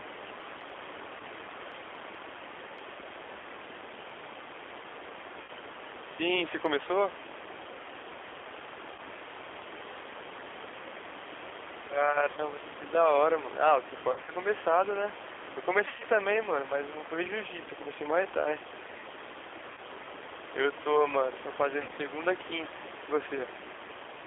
Sim, você começou? Caramba, que da hora, mano. Ah, o que importa é ter começado, né? Eu comecei também, mano, mas não foi jiu-jitsu, eu comecei Muay Thai. Eu tô, mano, tô fazendo segunda, a quinta. E Você?